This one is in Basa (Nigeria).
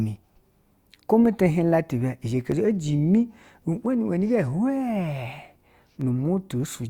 komi tihin ti be ɛjime ɛweni ɛweni ga hwan nu motu ɛ suji